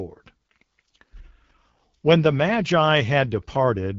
Lord. When the Magi had departed,